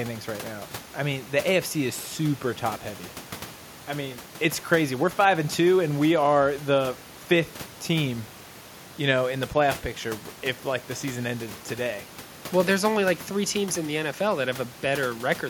right now, I mean, the AFC is super top heavy. I mean, it's crazy. We're five and two, and we are the fifth team, you know, in the playoff picture. If like the season ended today, well, there's only like three teams in the NFL that have a better record